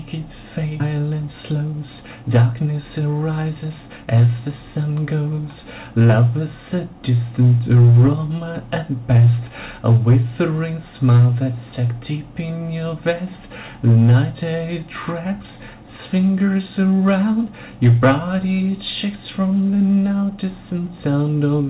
it fades, violence slows, darkness arises as the sun goes. Love is a distant aroma at best, a withering smile that's stuck deep in your vest. The night air it wraps its fingers around your body, it shakes from the now distant sound, of